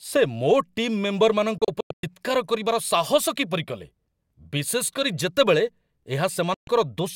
ସେ ମୋ ଟିମ୍ ମେମ୍ବରମାନଙ୍କ ଉପରେ ଚିତ୍କାର କରିବାର ସାହସ କିପରି କଲେ, ବିଶେଷ କରି ଯେତେବେଳେ ଏହା ସେମାନଙ୍କର ଦୋଷ